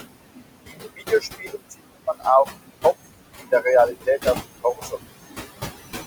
In Videospielen zielt man auf den Kopf, in der Realität auf den Torso.